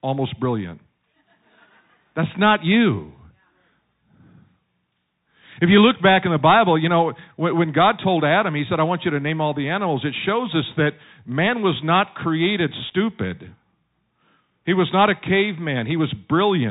almost brilliant. That's not you. If you look back in the Bible, you know, when God told Adam, He said, I want you to name all the animals, it shows us that man was not created stupid. He was not a caveman, he was brilliant.